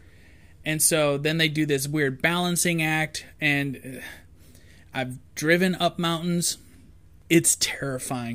And so then they do this weird balancing act, and uh, I've driven up mountains. It's terrifying.